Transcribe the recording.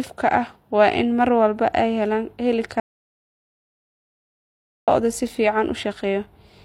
ah waa in mar walba ay heli karaan lo'du si fiican u shaqeeyo.